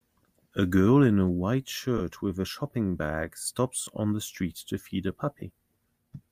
A girl in a white shirt with a shopping bag stops on the street to feed a puppy